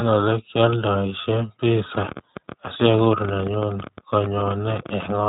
olegialdoishen pissa asiaguur nenyun konyone eng